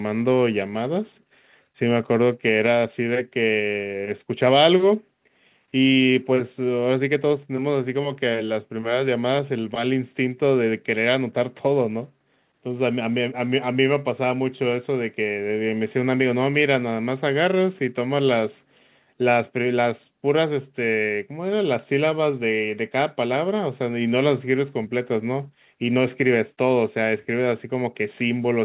tomando llamadas, sí me acuerdo que era así de que escuchaba algo. Y pues ahora sí que todos tenemos así como que las primeras llamadas, el mal instinto de querer anotar todo, ¿no? Entonces a mí, a mí, a mí, a mí me pasaba mucho eso de que de- de- me decía un amigo, no, mira, nada más agarras y tomas las, las, pri- las puras, este, ¿cómo eran? Las sílabas de, de cada palabra, o sea, y no las escribes completas, ¿no? Y no escribes todo, o sea, escribes así como que símbolos